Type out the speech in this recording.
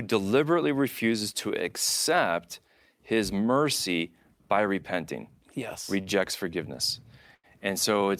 deliberately refuses to accept His mercy by repenting, yes, rejects forgiveness. And so it's